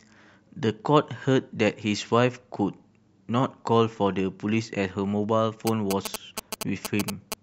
the court heard that his wife could not call for the police at her mobile phone was with him